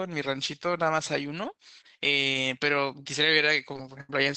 en mi ranchito, nada más hay uno. Eh, pero quisiera ver, eh, como por ejemplo, allá en